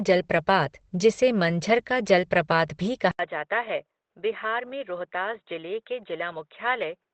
जलप्रपात. जिसे मंझर का जलप्रपात भी कहा जाता है, बिहार में रोहतास जिले के जिला मुख्यालय,